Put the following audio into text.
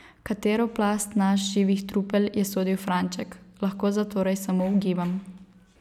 V katero plast nas živih trupel je sodil Franček, lahko zatorej samo ugibam.